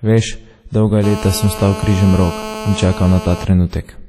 Veš, dolga leta sem stal križemrok in čakal na ta trenutek.